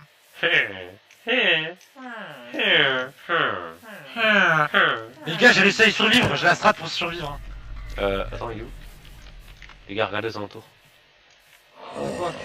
les Les gars, j'ai réussi à y survivre, j'ai la strat pour survivre. Hein. Euh, attends, où Les gars, regardez aux alentours.